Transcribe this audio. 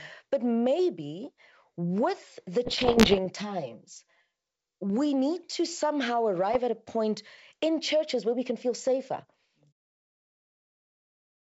but maybe with the changing times we need to somehow arrive at a point in churches where we can feel safer mm. even when i as a couple with my